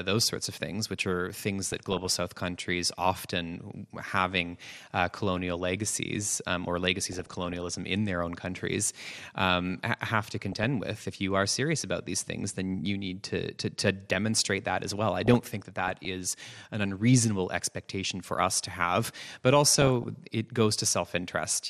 those sorts of things, which are things that global south countries often having uh, colonial legacies um, or legacies of colonialism in their own countries um, ha- have to contend with, if you are serious about these things, then you need to, to, to, demonstrate that as well. I don't think that that is an unreasonable expectation for us to have, but also it goes to self interest.